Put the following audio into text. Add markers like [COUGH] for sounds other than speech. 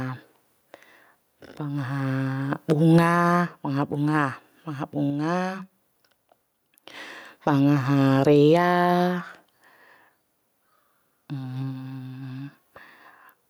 [HESITATION] pangaha bunga pangaha bunga pangaha bunga [NOISE] pangaha rea [HESITATION]